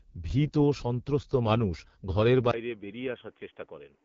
ভীত সন্ত্রস্ত মানুষ ঘরের বাইরে বেরিয়ে আসার চেষ্টা করেন